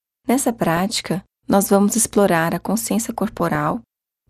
Nessa prática, nós vamos explorar a consciência corporal